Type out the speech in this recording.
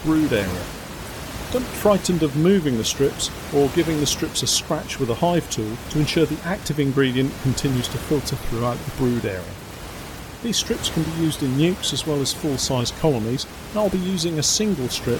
brood area. Don't be frightened of moving the strips or giving the strips a scratch with a hive tool to ensure the active ingredient continues to filter throughout the brood area. These strips can be used in nukes as well as full size colonies, and I'll be using a single strip